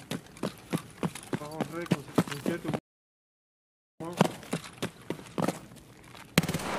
On va rentrer on c'est une quête au moins.